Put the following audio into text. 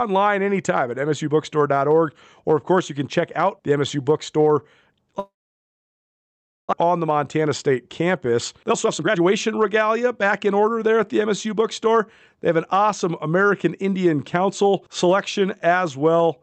online anytime at msubookstore.org, or of course, you can check out the MSU Bookstore on the Montana State campus. They also have some graduation regalia back in order there at the MSU Bookstore. They have an awesome American Indian Council selection as well.